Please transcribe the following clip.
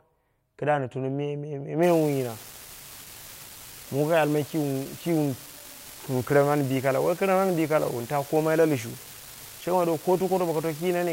kɨdda na tano me wom wun yina, mongo kai almai ki wun kɨran mani bikala woi bikallau wun tawu komai la lushu shang wu ɓalwo ko